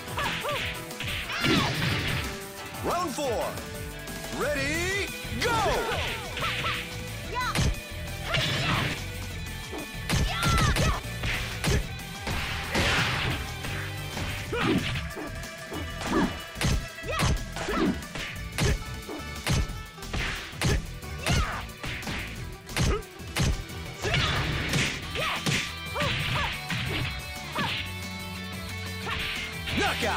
four. Ready, go! Knockout!